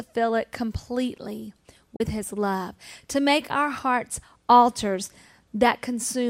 fill it completely with His love, to make our hearts altars that consume